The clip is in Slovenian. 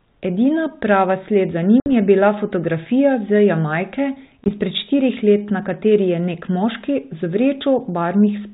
Edina prava sled za njim je bila fotografija z Jamajke izpred štirih let, na kateri je nek moški z vrečo barvnih